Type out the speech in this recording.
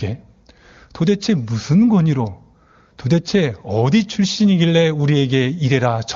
보게. 도대체 무슨 권위로, 도대체 어디 출신이길래 우리에게 이래라